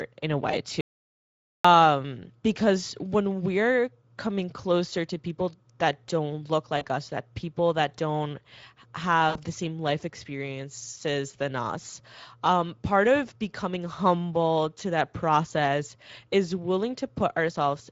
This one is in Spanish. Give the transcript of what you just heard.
in a way too, um, because when we're coming closer to people that don't look like us, that people that don't have the same life experiences than us. Um, part of becoming humble to that process is willing to put ourselves